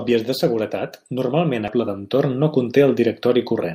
òbvies de seguretat, normalment variable d'entorn no conté el directori corrent.